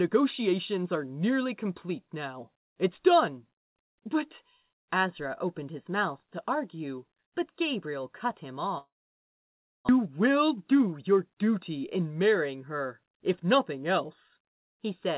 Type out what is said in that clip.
negotiations are nearly complete now. It's done! But. Azra opened his mouth to argue, but Gabriel cut him off. You will do your duty in marrying her, if nothing else he said